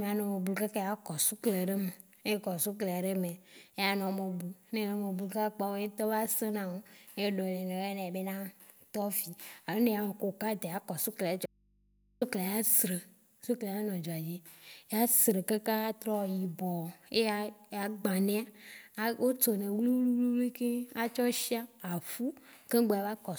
me a nɔ bu kaka ya kɔ sukle ɖe me. Ne ekɔ suklea ɖe mea, eya nɔ eme bu, ne ele eme bua kaka kpɔa eŋtɔ va sena ŋu. Ye eɖɔe eyɔnɛ b na tɔfi. Alo nɛ eya wɔ koŋkata ya kɔ sukle ɖe dzoa Suklea ya sre, suklea ya nɔ dzoa dzi ya sre kaka ya wɔ yibɔ. Eya gbã nɛa, a- o tso nɛ wliwliwliwli ke a tsɔ shiã, a ƒu keŋ gbɔ eya va kɔ